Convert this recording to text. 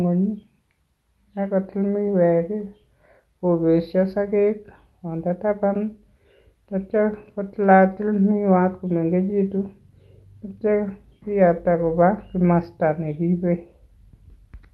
ng'ony, kakotil miwek kopesho sogek kopa taban atya kotilatil miwat minenkechitu atya kiyapta kopa kimasta nekiipe.